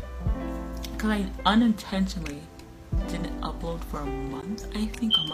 Because I unintentionally didn't upload for a month. I think a